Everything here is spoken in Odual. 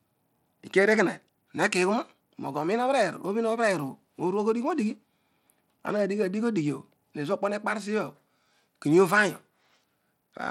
ikeyanl ekona heki ghui nogui onin obereer obhin obereer obho oru odighon onudighi auadighi adigon odighi obho hezo okpo nekpaor zibho bho ejunughi uuanyu